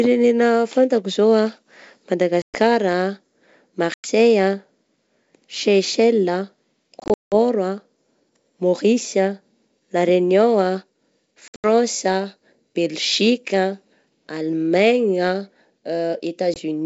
Firenena fantako izao ah Madagasikara, Marseille ah, Seychelles ah, Comore ah, Maurice, La Reunion, France ah, Belgique, Allemagne, Etats-Unies